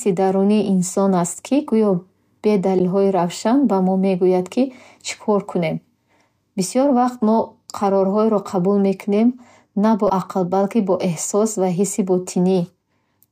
дарунии инсон аст, ки гӯё бе далелҳои равшан ба мо мегӯяд, ки чӣ кор кунем. Бисёр вақт мо қарорҳоеро қабул мекунем, на бо ақл, балки бо эҳсос ва ҳисси ботинӣ.